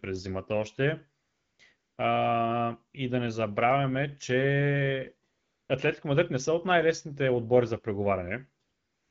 през зимата още. А, и да не забравяме, че Атлетик Мадрид не са от най-лесните отбори за преговаряне